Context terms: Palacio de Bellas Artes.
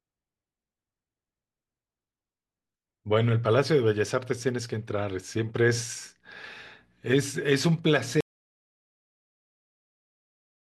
Bueno, el Palacio de Bellas Artes tienes que entrar, siempre es, es, es un placer